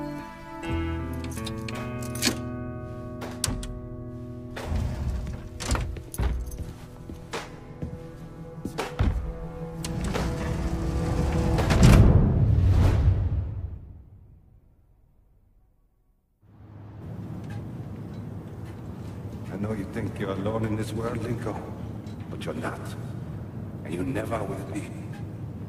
alone in this world, Linko. But you're not. And you never will be.